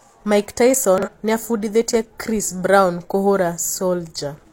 Mike Tyson niafundithetie Chris Brown kũhũra Soulja.